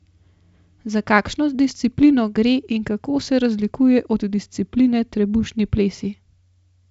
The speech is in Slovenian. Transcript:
Za kakšno disciplino gre in kako se razlikuje od discipline trebušni plesi?